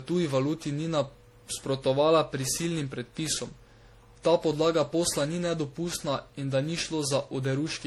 tuji valuti ni nasprotovala prisilnim predpisom, da podlaga posla ni nedopustna in da ni šlo za oderuški